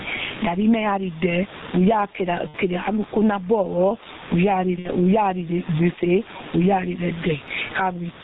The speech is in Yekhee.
rarime tari de whoria ke rekere anu kuna bor owor whogari sese who yari rede khawi